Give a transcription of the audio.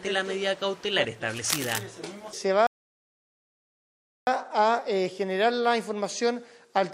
la medida cautelar establecida. Se va a eh, generar la información al